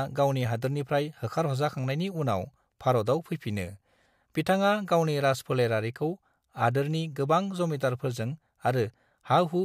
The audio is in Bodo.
गावनि हादोरनिफ्राय होखारहरजाखांनायनि उनाव भारताव फैफिनो, बिथाङा गावनि राजफोलेरारिखौ हादोरनि गोबां जमीनदारफोरजों आरो हा-हु